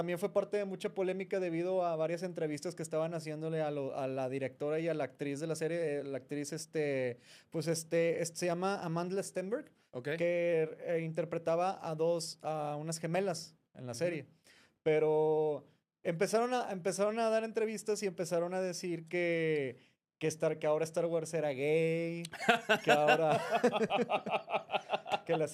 también fue parte de mucha polémica debido a varias entrevistas que estaban haciéndole a, a la directora y a la actriz de la serie, la actriz, este, pues este se llama Amanda Stenberg, que eh, interpretaba a dos, a unas gemelas en la serie. Pero empezaron a, empezaron a dar entrevistas y empezaron a decir que que, que ahora Star Wars era gay, que ahora que la